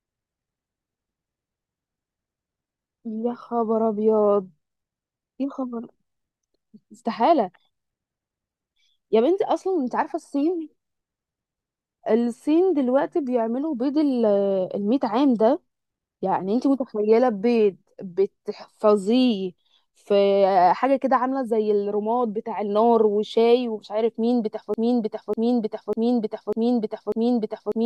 يا خبر ابيض يا خبر استحاله يا بنتي اصلا انت عارفه الصين الصين دلوقتي بيعملوا بيض ال 100 عام ده يعني انت متخيله بيض بتحفظيه في حاجه كده عامله زي الرماد بتاع النار وشاي ومش عارف مين بتحفظيه